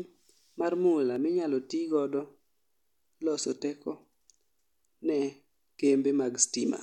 mar mula minyalo tii godo loso teko ne kembe mag stima